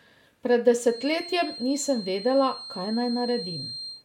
Pred desetletjem nisem vedela, kaj naj naredim.